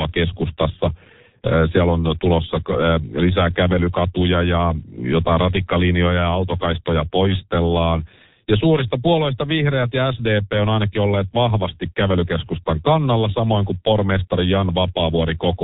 keskustassa. Siellä on tulossa lisää kävelykatuja ja jotain ratikkalinjoja ja autokaistoja poistellaan. Ja suurista puolueista vihreät ja SDP on ainakin olleet vahvasti kävelykeskustan kannalla, samoin kuin pormestari Jan Vapaavuori